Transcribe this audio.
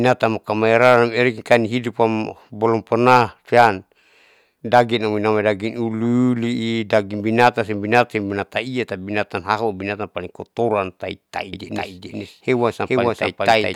binatan amoiraran erikamhidupkam balompernah sian daging nama daging uliuli daging binatan siem binatan siem taiata binatan hahu binatan ampalingkotoran taitaini hewan siammpaling taitai